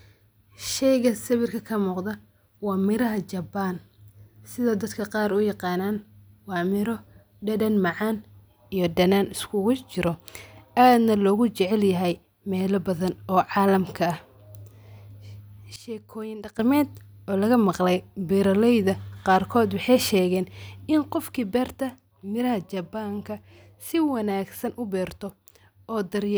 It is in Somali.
Shayga sawirka ka muuqda waa mira japaan, sida daka qaar u yiqaanaan. Waa miro dhadhan macaan iyo dhanaan uskugujiro aadna loogu jecayl yahay meelo badan oo caalamka ah. Sheekooyin dhaqameed oo laga maqlay beeralayda qaarkood waxaay sheegeen in qofkii beerta miraha japaanka si wanaagsan u beerto, oo